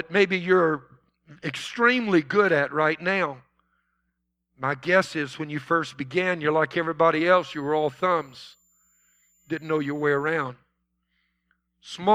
that maybe you're extremely good at right now. My guess is when you first began, you're like everybody else, you were all thumbs, didn't know your way around. Small